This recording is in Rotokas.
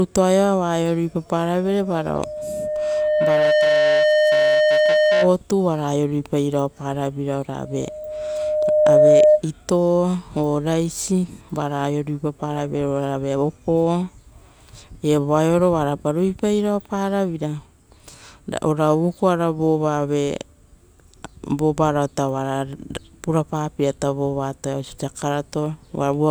rutu aioa oa aio ruipaparavere varo, varaoita ave oisoita eake kokotu oara aio ruipairooparaveira ora ave, ave itoo-o raisi varo aio ruipaparavere ora ave opoo. Evo aioro oarapa ruipairaoparavei ra ora ukoara vova ave, varasita oara purapapepeira oisita karato ora vova